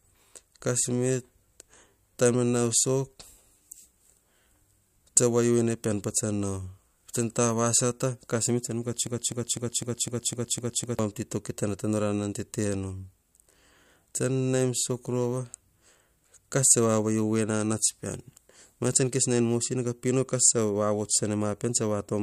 Kas metim nan nauo sok tsa vau ene pean patsan nao tavasata. Kas me tsa tsoe hubam ti to kita nataror